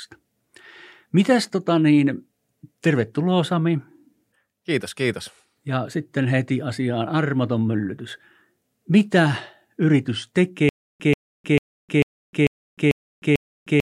Mitäs tota niin, tervetuloa Sami. Kiitos, kiitos. Ja sitten heti asiaan armoton myllytys. Mitä yritys tekee